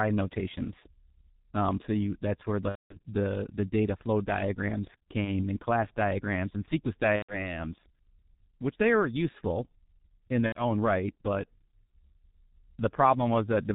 notations. Um, so you that's where like the the data flow diagrams came and class diagrams and sequence diagrams, which they were useful in own right, but the problem was that